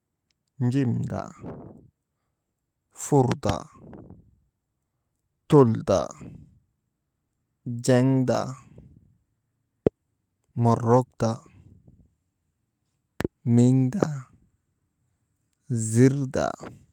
njimdaa, furdaa, tuldaa, jeŋdaa, morokdaa, muŋdaa, zirdaa,